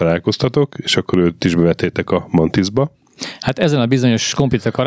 találkoztatok, és akkor őt is bevetétek a Mantisba. Hát ezen a bizonyos komputer